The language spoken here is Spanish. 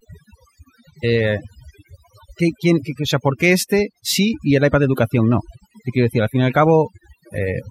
Eh, o sea, ¿por qué este sí y el iPad de educación no? Te quiero decir, al fin y al cabo, eh,